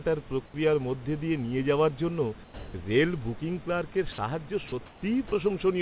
কাটার প্রক্রিয়ার মধ্যে দিয়ে নিয়ে যাওয়ার জন্য রেল বুকিং ক্লার্কের সাহায্য সত্যিই প্রশংসনীয়